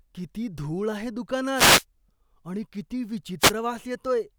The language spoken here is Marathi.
किती धूळ आहे दुकानात आणि किती विचित्र वास येतोय.